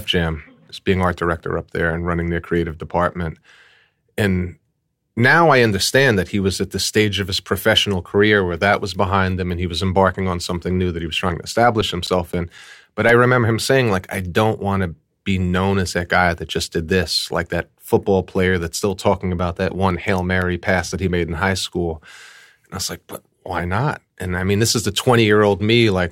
Jam as being art director up there and running their creative department. And now I understand that he was at the stage of his professional career where that was behind him, and he was embarking on something new that he was trying to establish himself in. But I remember him saying like, I don't want to be known as that guy that just did this, like that football player that's still talking about that one Hail Mary pass that he made in high school. And I was like, but why not? And I mean, this is the 20 year old me, like